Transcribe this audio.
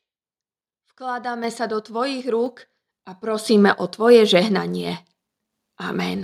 Vkladáme sa do tvojich rúk a prosíme o tvoje žehnanie. Amen.